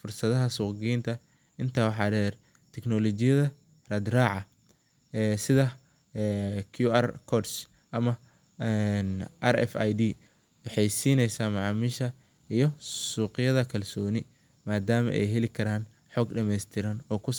kuwawdalka, ama waxeey sineysa suuqyada kalsooni.